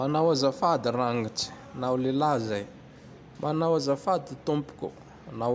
Manao azafady ragnitse, nao lelahy zay. Manao azafady tompoko, nao